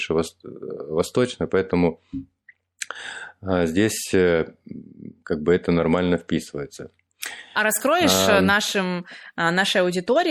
вос, э, восточная, поэтому э, здесь э, как бы это нормально вписывается. А раскроешь а... Нашим, э, нашей аудитории,